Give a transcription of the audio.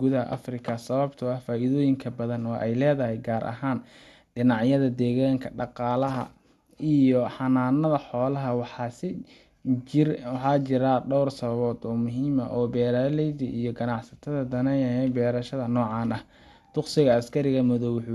guud ahaan Afrika sababtoo ah faa’iidooyin badan oo ay leedahay, gaar ahaan dhinacyada deegaanka, dhaqaalaha iyo xanaanada xoolaha. Waxaa jira dhowr sababood oo muhiim u ah beeraleyda iyo ganacsatada danaynaya beerashada noocan ah: Duqsiga Askariga Madow wuxuu